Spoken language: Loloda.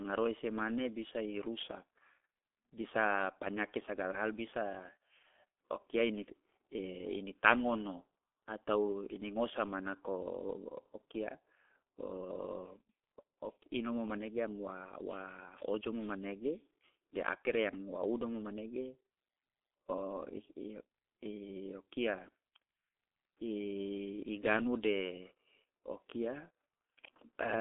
nanga roese mane bisa i rusak, bisa panyake sagala hal bisa o kia i ngitangono atau i ningosa ma nako o inomo manege kan wa- wa ojomo manege de akere yang ma udomo manege i o kia i gamu de o kia